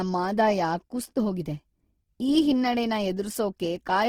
ನಮ್ ಆದಾಯ ಕುಸ್ದ್‌ಹೋಗಿದೆ! ಈ ಹಿನ್ನಡೆನ ಎದುರ್ಸೋಕೆ